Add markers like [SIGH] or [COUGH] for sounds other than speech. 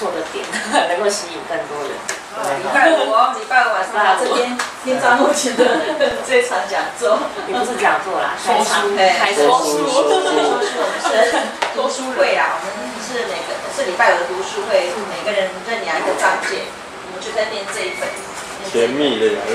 错的点，[LAUGHS] 能够吸引更多人。礼拜五，礼拜五晚上，这边线张目前的这 [LAUGHS] 场讲座，也不是讲座啦，读 [LAUGHS] 书开读书是读书会啊，我们是每个是礼拜五的读书会，每个人认一个章节，我们就在念这一本。甜蜜的羊肉